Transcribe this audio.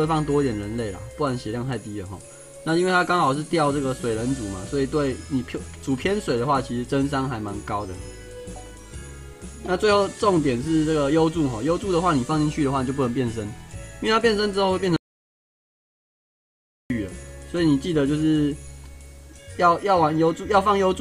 会放多一点人类啦，不然血量太低了哈。那因为它刚好是掉这个水人组嘛，所以对你偏主偏水的话，其实增伤还蛮高的。那最后重点是这个幽柱哈，幽柱的话你放进去的话你就不能变身，因为它变身之后会变成率了。所以你记得就是要要玩幽柱，要放幽柱